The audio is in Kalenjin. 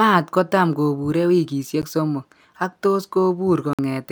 Maat kotam kobure wikisiek somok ak tos kobur kongeten